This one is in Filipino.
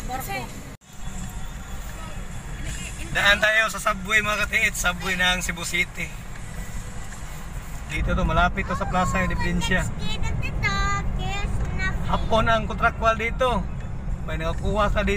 Daan tayo sa subway mga katiit, subway ng Cebu City. Dito to, malapit to sa Plaza Independencia Prinsya. Hapon ang kontraktual dito. May nakakuha ka